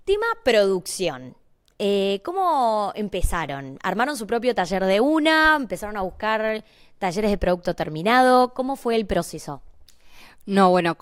Tema producción. Eh, ¿Cómo empezaron? ¿Armaron su propio taller de una? ¿Empezaron a buscar talleres de producto terminado? ¿Cómo fue el proceso? No, bueno,